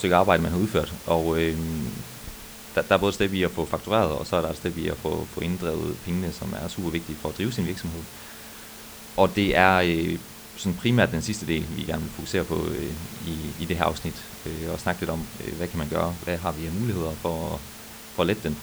stykke arbejde, man har udført. Og øh, der, der er både et sted, i at få faktureret, og så er der et sted, i at få, få inddrevet pengene, som er super vigtige for at drive sin virksomhed. Og det er øh, sådan primært den sidste del, vi gerne vil fokusere på øh, i, i det her afsnit, øh, og snakke lidt om, øh, hvad kan man gøre, hvad har vi af muligheder for, for at lette den